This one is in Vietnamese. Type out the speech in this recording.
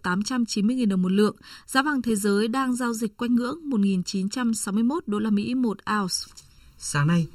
890 nghìn đồng một lượng. Giá vàng thế giới đang giao dịch quanh ngưỡng 1.961 đô la Mỹ một ounce. Sáng nay,